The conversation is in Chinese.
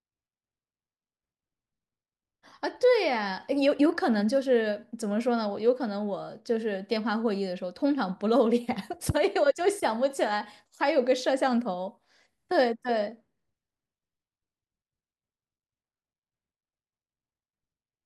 啊，对呀，有有可能就是怎么说呢？我有可能我就是电话会议的时候通常不露脸，所以我就想不起来还有个摄像头。对对，